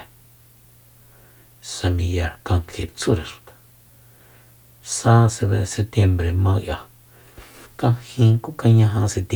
samiye rkange tsúre xuta sa setiembre ma k'ia kajin ku kañaja